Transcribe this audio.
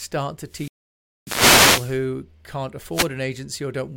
start to teach people who can't afford an agency or don't